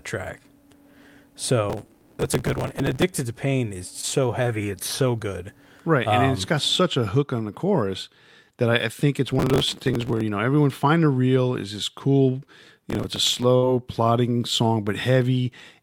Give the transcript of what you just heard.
track. So that's a good one. And Addicted to Pain is so heavy; it's so good. Right, and um, it's got such a hook on the chorus that I, I, think it's one of those things where you know everyone find a reel is this cool you know it's a slow plodding song but heavy